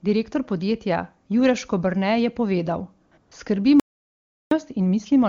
Direktor podjetja, Jure Škoberne, je povedal: "Skrbimo sedanjost in mislimo